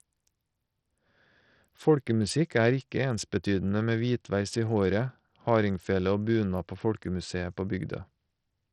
Folkemusikk er ikke ensbetydende med hvitveis i håret , hardingfele og bunad på folkemuseet på Bygdø.